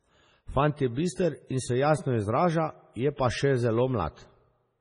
Fant je bister in se jasno izraža, je pa še zelo mlad.